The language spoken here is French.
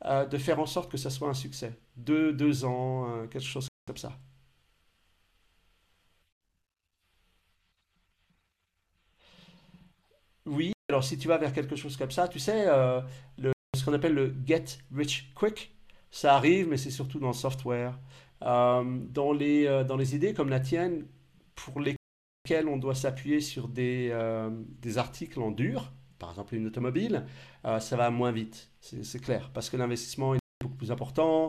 euh, de faire en sorte que ça soit un succès. Deux, deux ans, euh, quelque chose comme ça. Oui, alors si tu vas vers quelque chose comme ça, tu sais, euh, le, ce qu'on appelle le get rich quick, ça arrive, mais c'est surtout dans le software. Euh, dans les, euh, dans les idées comme la tienne, pour lesquelles on doit s'appuyer sur des, euh, des articles en dur, par exemple une automobile, euh, ça va moins vite, c'est c'est clair, parce que l'investissement, il est beaucoup plus important.